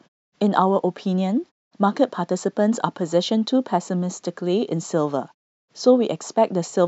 in our opinion market participants are positioned too pessimistically in silver so we expect the silver